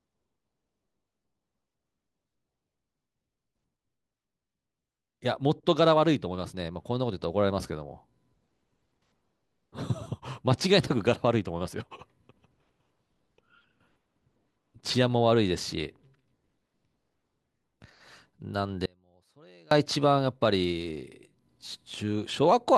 や、もっと柄悪いと思いますね。まあ、こんなこと言ったら怒られますけども。間違いなく柄悪いと思いますよ。治安も悪いですし。なんで、が一番やっぱり、中、小学校は